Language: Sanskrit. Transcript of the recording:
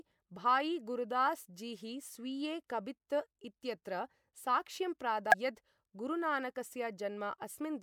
भाई गुरदासजिः स्वीये 'कबित्त्' इत्यत्र साक्ष्यं प्रादात् यद् गुरुनानकस्य जन्म अस्मिन्